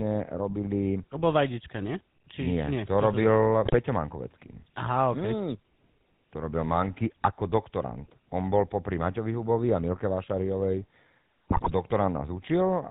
robili... To bol Vajdička, nie? Či, nie, či nie? to robil to... Peťo Mankovecký. Aha, OK. Mm. To robil Manky ako doktorant. On bol popri Maťovi Hubovi a Milke Vášariovej ako doktorant nás učil